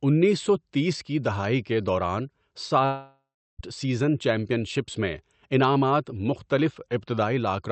انیس سو تیس کی دہائی کے دوران سالانہ سیزن چیمپئن شپس میں انعامات مختلف ابتدائی لاکراس